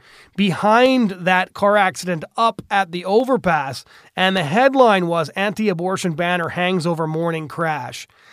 behind that car accident up at the overpass. And the headline was Anti Abortion Banner Hangs Over Morning Crash.